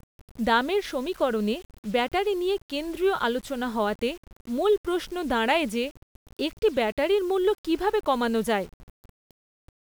দামের সমীকরণে ব্যাটারি নিয়ে কেন্দ্রীয় আলোচনা হওয়াতে মূল প্রশ্ন দাঁড়ায় যে, একটি ব্যাটারির মূল্য কীভাবে কমানো যায়?